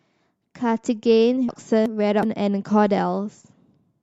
Cartigain Redoxon and Kordel's